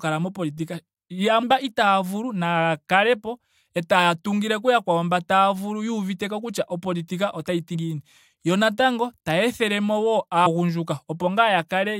kala mopolitika. Yamwe mbaa itaya vulu naya kalepo. etaya tungile kuyakwawo mboka taya vulu yuuviteko kutya opolitika otayi ti ngiini. Yo natango taya ethelemo wo aagundjuka opo ngaa ya kale